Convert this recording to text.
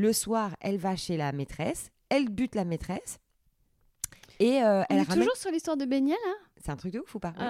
Le soir, elle va chez la maîtresse. Elle bute la maîtresse. Et euh, elle est toujours sur l'histoire de Beignets, là C'est un truc de ouf ou pas ah.